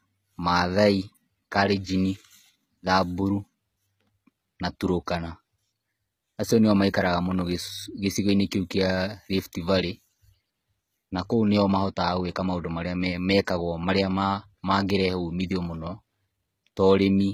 Maathai, karĩnjini, thamburu na tũrũkana, acio nio maikaraga mũno gĩcigo-inĩ kĩũ kia Rift Valley na kũu nĩomahotaga gwĩka maũndũ marĩa mekagwo marĩa ma ng'ĩrehe ũmithio mũno to ũrĩmi